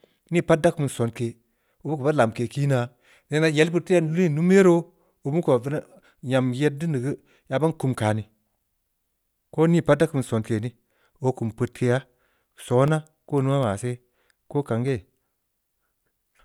nii pat da kum sonke, oo beu ko baa lamke kiinaa, nena yel beud em liin numu ye roo, obeun ko veneb, nyam yedin ya geu, ya ban kum kani, ko nii pat daa kum sonke nii, oo kum peudkeya, sona, ko in ning maa maseh, ko kan geh?